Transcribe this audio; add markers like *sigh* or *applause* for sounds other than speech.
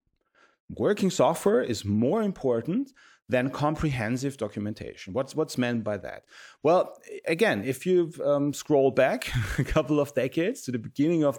Working software is more important then comprehensive documentation. What's what's meant by that? Well, again, if you um, scroll back *laughs* a couple of decades to the beginning of